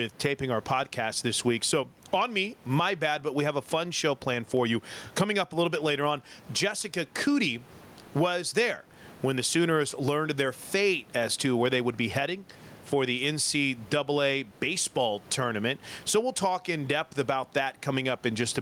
with taping our podcast this week. So, on me, my bad, but we have a fun show planned for you. Coming up a little bit later on, Jessica Coody was there when the Sooners learned their fate as to where they would be heading for the NCAA baseball tournament. So we'll talk in depth about that coming up in just a